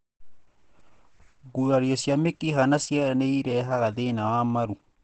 Gurario ya mĩkiha na ciara nĩ ĩrehaga thina wa maru.